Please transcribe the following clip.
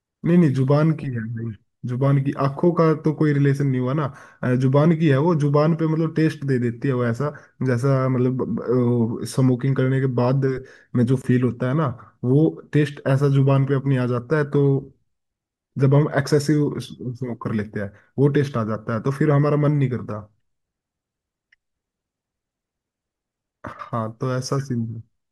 नहीं नहीं जुबान की है भाई जुबान की आंखों का तो कोई रिलेशन नहीं हुआ ना अ, जुबान की है वो जुबान पे मतलब टेस्ट दे देती है वो ऐसा जैसा मतलब स्मोकिंग करने के बाद में जो फील होता है ना वो टेस्ट ऐसा जुबान पे अपनी आ जाता है तो जब हम एक्सेसिव स्मोक कर लेते हैं वो टेस्ट आ जाता है तो फिर हमारा मन नहीं करता हाँ तो ऐसा सीन